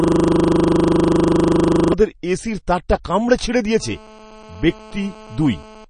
আমাদের এসির তারটা কামড়ে ছিঁড়ে দিয়েছে। ব্যক্তি দুই